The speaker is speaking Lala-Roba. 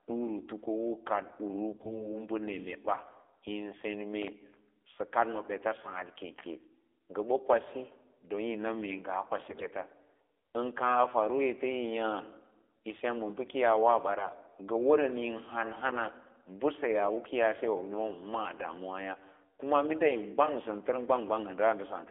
Durinto ko bə kad nemeba yinsen mee sa kad ma beta saàd keke, nga ɓa kwasi donyi na mee ngaa kwasi bets ən kaâ farm ete yi yaâ yi sem ba ete kiyaa waa ba ra nga waran yin hanhana, mbəseya u kiyaa sewa ya nda maa damuwaya kuma minda yi gwang sa tar gwang-gwang nda ansaaləra